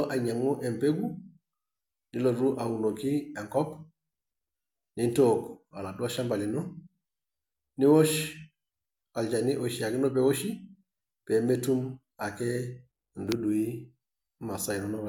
ainyang'u empegu, nilotu aunoki enkop, nintook oladuo shampa lino. Niwosh olnchani oishaakino pewoshi, pemetum ake intuduii imasaa inonok